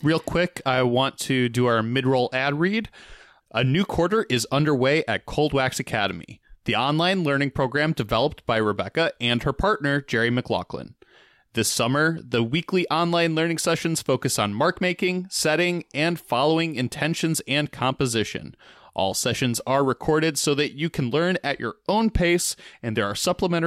real quick, I want to do our mid roll ad read. A new quarter is underway at Cold Wax Academy the online learning program developed by Rebecca and her partner, Jerry McLaughlin. This summer, the weekly online learning sessions focus on mark making, setting, and following intentions and composition. All sessions are recorded so that you can learn at your own pace, and there are supplementary